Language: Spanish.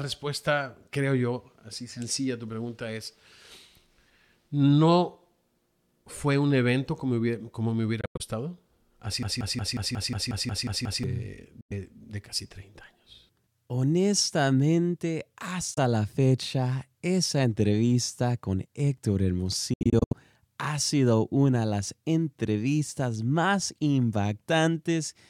respuesta, creo yo, así sencilla tu pregunta es, no fue un evento como, como me hubiera gustado, ha sido de, casi 30 años. Honestamente, hasta la fecha, esa entrevista con Héctor Hermosillo ha sido una de las entrevistas más impactantes